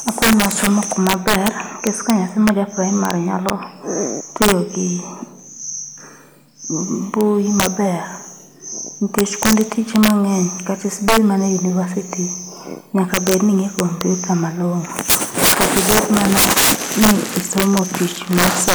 Apani wachomo kuma ber nkech ka nyathi ma ja praimari nyalo tiyo gi mbui maber, nkech kuonde tich mang'eny kata ibed manae yunivasiti nyakibedni ing'e kompyuta malong'o. Makata ibed mana ni isomo tich mar